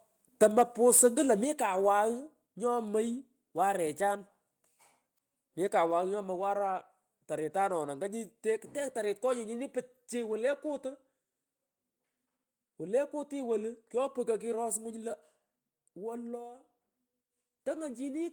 to mopusu ngut. Lo mi kawaghu nyomoy warechani mi kawagh nyomoy wara kutu u kkk wole kuti wolu kyoputyo kuros nginy lo wolo tongonjini